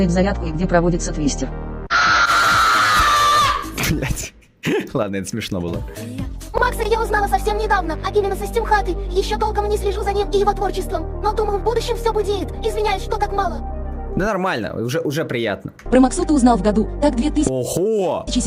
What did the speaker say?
зарядку и где проводится твистер. Блять. Ладно, это смешно было. Макса я узнала совсем недавно, а именно со Стимхаты. Еще толком не слежу за ним и его творчеством. Но думаю, в будущем все будет. Извиняюсь, что так мало. Да нормально, уже, уже приятно. Про Максу ты узнал в году, так 2000... Ого!